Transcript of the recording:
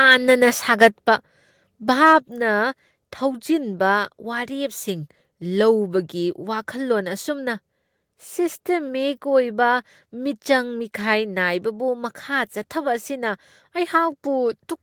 ꯍꯥꯟꯅꯅ ꯁꯥꯒꯠꯄ ꯚꯥꯞꯅ ꯊꯧꯖꯤꯟꯕ ꯋꯥꯔꯦꯞꯁꯤꯡ ꯂꯧꯕꯒꯤ ꯋꯥꯈꯜꯂꯣꯟ ꯑꯁꯨꯝꯅ ꯁꯤꯁꯇꯦꯃꯤꯛ ꯑꯣꯏꯕ ꯃꯤꯆꯪ ꯃꯤꯈꯥꯏ ꯅꯥꯏꯕꯕꯨ ꯃꯈꯥ ꯆꯠꯊꯕ ꯑꯁꯤꯅ ꯑꯩꯍꯥꯛꯄꯨ